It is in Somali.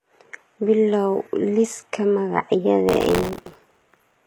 bilow liiska magacyada eey